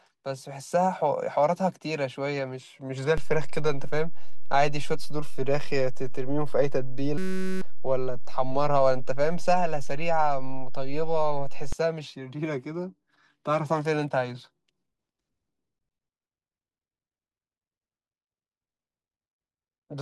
بس بحسها حو- حواراتها كتيرة شوية مش مش زي الفراخ كده انت فاهم عادي شوية صدور فراخ يا ت- ترميهم في أي تتبيلة ولا تحمرها ولا انت فاهم سهلة سريعة م- طيبة وهتحسها مش شريرة كده تعرف تعمل فيها اللي انت عايزه بس